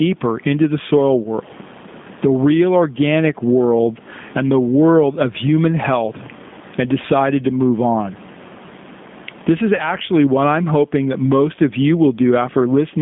deeper into the soil world, the real organic world, and the world of human health, and decided to move on. This is actually what I'm hoping that most of you will do after listening